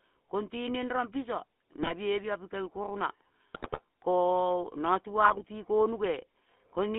Kong te niengiong piso nabie bioo pikel kuruno, ko notubuobu ti konuge konenieng